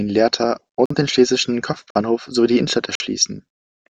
den Lehrter- und den Schlesischen Kopfbahnhof sowie die Innenstadt erschließen.